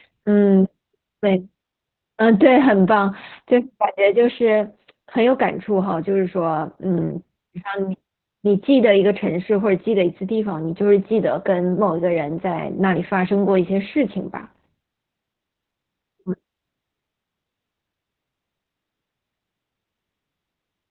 嗯，对，嗯，对，很棒，就是感觉就是很有感触哈，就是说，嗯，让你你记得一个城市或者记得一次地方，你就是记得跟某一个人在那里发生过一些事情吧，